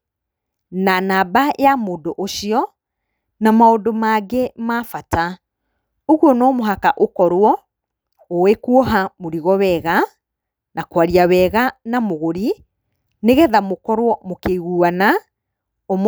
na namba ya mũndũ ũcio na maũndũ mangĩ ma bata. Ũguo no mũhaka ũkorwo ũĩ kuoha mũrigo wega na kwarĩa wega na mũgũri nĩguo mũkorwo mũkĩiguana